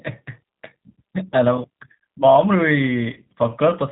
انا ما عمري فكرت اتفرج